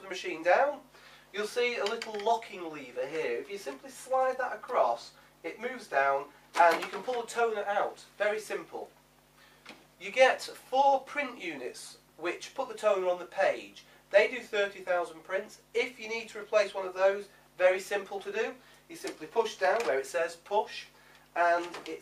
the machine down. You'll see a little locking lever here. If you simply slide that across, it moves down and you can pull the toner out. Very simple. You get four print units which put the toner on the page. They do 30,000 prints. If you need to replace one of those, very simple to do. You simply push down where it says push and it